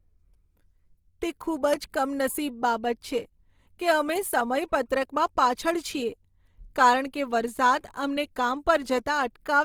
તે ખૂબ જ કમનસીબ બાબત છે કે અમે સમયપત્રકમાં પાછળ છીએ કારણ કે વરસાદ અમને કામ પર જતાં અટકાવે